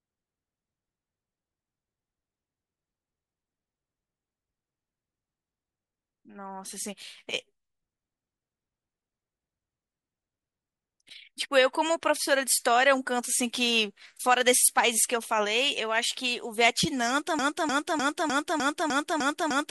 Nossa, assim. Tipo, eu como professora de história, é um canto assim que, fora desses países que eu falei, eu acho que o Vietnã também